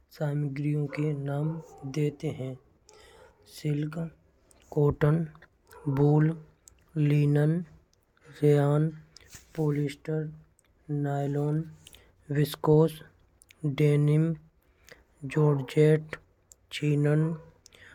सामग्री के नाम देते है जैसे कि सिल्क कॉटन, वूलन, नीलन, सेआओं, पोलिस्टर, नायलोन, कोष। डेनिम, जॉर्जेट, चीफन,